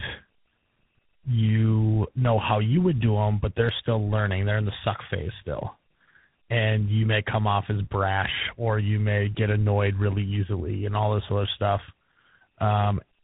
you know how you would do them, but they're still learning. They're in the suck phase still. And you may come off as brash or you may get annoyed really easily and all this other stuff. Um,